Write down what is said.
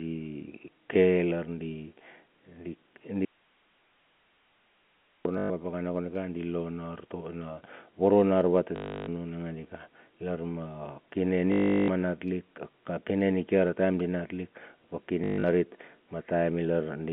di ke lar di na pakapakana, si lo na artovo na voro na arvateten nangandi ka, lar ma wine ma natuk. a kine nikiar a taem di natuk, ap ma kine narit ma taem ilar di